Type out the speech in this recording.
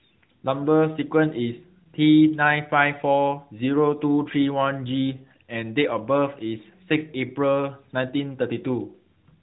Number sequence IS T nine five four Zero two three one G and Date of birth IS six April nineteen thirty two